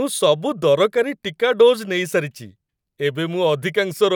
ମୁଁ ସବୁ ଦରକାରୀ ଟିକା ଡୋଜ୍ ନେଇସାରିଚି । ଏବେ ମୁଁ ଅଧିକାଂଶ